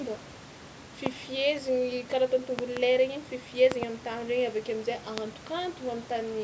fifihezigny karaha atao ny tongolo lay regny igny fifihezigna am'tahony regny avy akeo am'zay ahantonkantogna am'tany